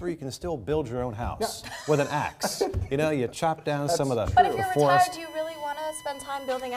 where you can still build your own house with an axe. you know, you chop down that's some of the. But or do you really want to spend time building a